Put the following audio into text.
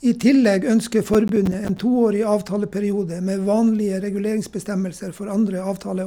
I tillegg ønsker forbundet en toårig avtaleperiode med vanlige reguleringsbestemmelser for andre avtaleår.